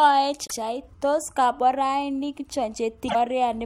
Mwauti pichait, tos komborainik ngircho che Korea